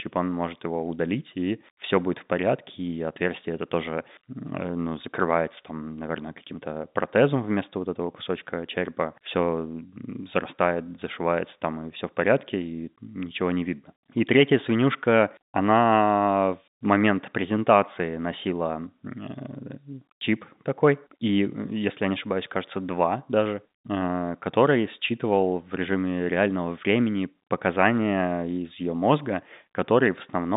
чип, он может его удалить, и все будет в порядке, и отверстие это тоже э, ну, закрывается там, наверное, каким-то протезом вместо вот этого кусочка черепа. Все зарастает, зашивается там, и все в порядке, и ничего не видно. И третья свинюшка, она в момент презентации носила э, чип такой, и, если я не ошибаюсь, кажется, два даже. Э, который считывал в режиме реального времени показания из ее мозга, которые в